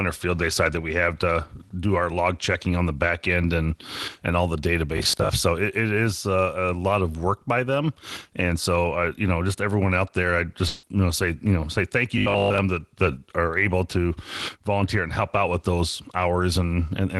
Winter Field Day side that we have to do our log checking on the back end and and all the database stuff. So it, it is a, uh, a, lot of work by them, and so I, uh, you know, just everyone out there, I just you know say you know say thank you to all of them that that are able to volunteer and help out with those hours and and,